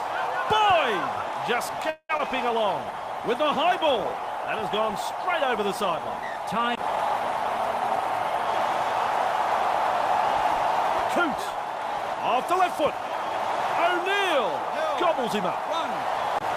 Boyd just galloping along with the high ball. That has gone straight over the sideline. Time. Coote. Off the left foot. O'Neill gobbles him up. One.